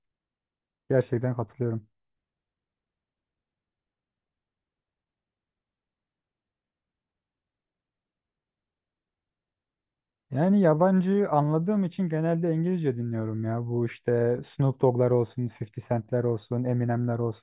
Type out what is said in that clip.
Gerçekten katılıyorum. Yani yabancı anladığım için genelde İngilizce dinliyorum ya. Bu işte Snoop Dogg'lar olsun, 50 Cent'ler olsun, Eminem'ler olsun